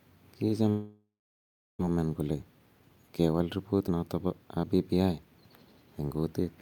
Kichamta Murkomen kole kewal ripotit noto ab BBI eng kutit